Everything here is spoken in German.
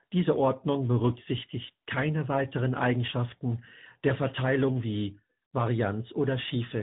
Diese Ordnung berücksichtigt keine weiteren Eigenschaften der Verteilungen wie Varianz oder Schiefe.